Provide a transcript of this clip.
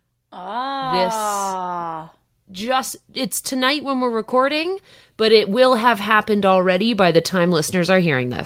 ah. this just it's tonight when we're recording but it will have happened already by the time listeners are hearing this